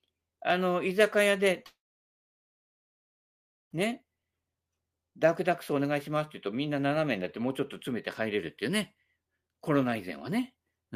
あの、居酒屋でね、ダークダックスお願いしますって言うとみんな斜めになってもうちょっと詰めて入れるっていうね。コロナ以前はね。う